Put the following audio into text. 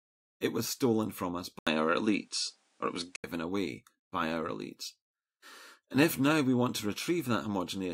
It was stolen from us by our elites, or it was given away by our elites. And if now we want to retrieve that homogeneity,